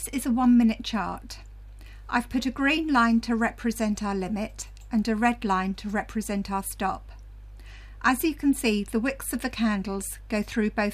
is a one minute chart. I've put a green line to represent our limit and a red line to represent our stop. As you can see, the wicks of the candles go through both